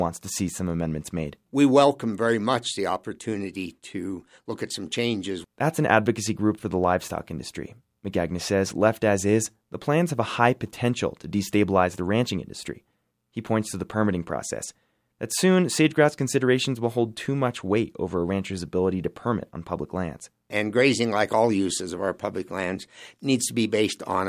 wants to see some amendments made. We welcome very much the opportunity to look at some changes. That's an advocacy group for the livestock industry. Magagna says, left as is, the plans have a high potential to destabilize the ranching industry. He points to the permitting process. That soon, sage-grouse considerations will hold too much weight over a rancher's ability to permit on public lands. And grazing, like all uses of our public lands, needs to be based on